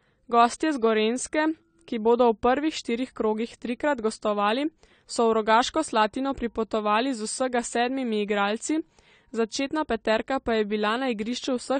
Gostje z Gorenjske, ki bodo v prvih štirih krogih trikrat gostovali, so v Rogaško Slatino pripotovali z vsega sedmimi igralci, začetna peterka pa je bila na igrišču vseh